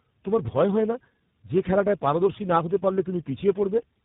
তোমার ভয় হয় না যে খেলাটায় পারদর্শী না হতে পারলে তুমি পিছিয়ে পড়বে?